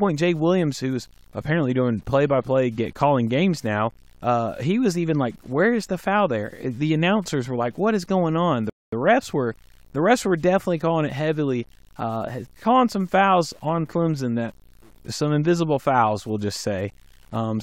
point Jay Williams, who's apparently doing play by play, get calling games now. Uh, he was even like, "Where is the foul?" There, uh, the announcers were like, "What is going on?" The refs were the refs were definitely calling it heavily, uh, calling some fouls on Clemson that some invisible fouls, we'll just say. Um,